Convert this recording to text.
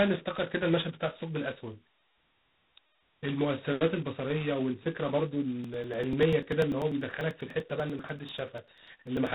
نفتكر كده المشهد بتاع الثقب الاسود المؤثرات البصريه والفكره برضو العلميه كده ان هو بيدخلك في الحته بقى اللي محدش شافها اللي